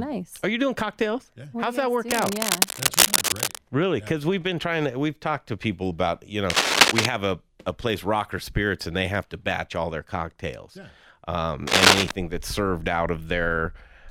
nice. Are you doing cocktails? Yeah. What How's that work doing? out? Yeah. yeah. It's working out great. Really? Because yeah. we've been trying to, we've talked to people about, you know, we have a, a place, Rocker Spirits, and they have to batch all their cocktails yeah. um, and anything that's served out of their